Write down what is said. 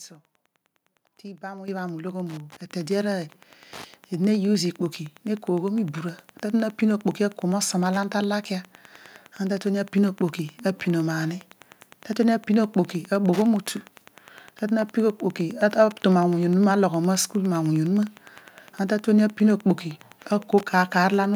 zo. Li bam obho obho ami uloghom mobho eete de arooy aadi na use ikpoki na kuo ghoom ibura, apin okpoki akuom osuma olo ana ta laki a, ana tatue ni apin okpoki aboghom otu, ana ta tueni apin okpoki nton awuny onuma masukul, noghom awuny onuma mabukul ama tapin okpoki aki kar kar olo ana